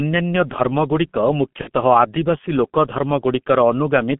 ଅନ୍ୟାନ୍ୟ ଧର୍ମଗୁଡ଼ିକ ମୁଖ୍ୟତଃ ଆଦିବାସୀ ଲୋକଧର୍ମଗୁଡ଼ିକର ଅନୁଗାମୀ